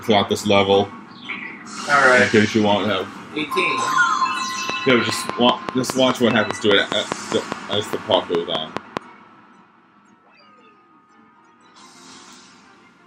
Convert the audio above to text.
throughout this level. Alright. In case you want to. 18. Yeah, just watch, just watch what happens to it as, uh, as the part goes on.